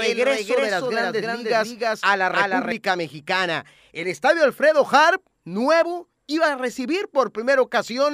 el regreso de las grandes ligas a la República Mexicana. El estadio Alfredo Harp, nuevo, iba a recibir por primera ocasión